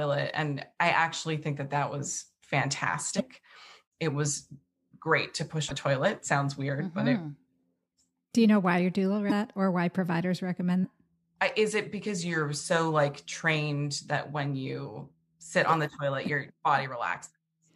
toilet and i actually think that that was fantastic. It was great to push the toilet. Sounds weird, mm-hmm. but it. Mm-hmm. Do you know why your doula that or why providers recommend that? Is it because you're so like trained that when you sit on the toilet, your body relaxes?